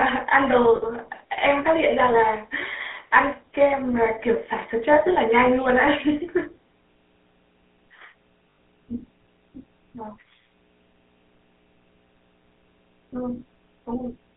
ăn đồ em phát hiện ra là ăn kem là kiểu xả stress rất là nhanh luôn á Ờ, ừ, đúng rồi.